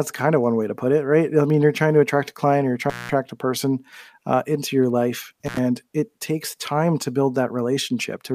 that's kind of one way to put it, right? I mean, you're trying to attract a client or you're trying attract a person uh, into your life, and it takes time to build that relationship to